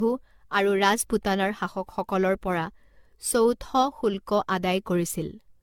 আৰু ৰাজপুতানাৰ শাসকসকলৰ পৰা চৌথ শুল্ক আদায় কৰিছিল।